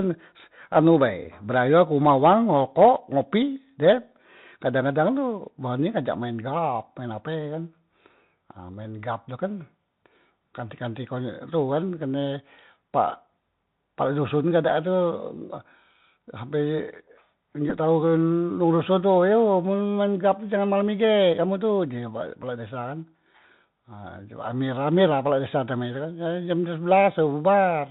kan anu bae, belayo ke humah wang ngerokok, ngopi dem kadang- kadang tu bahauni ngajak maen gap, maen ape kan, maen gap tu kan kanti- kanti ku tu kan kerne pak kpala doson kak dak tu sampe njok tau ngan wong doson tu "yo mun maen gap tu jangan malam ige kamu tu" ji uji bapak kepala desa kan, mir amir la name kepala desa tu, ha jam la jam sebelas la bubar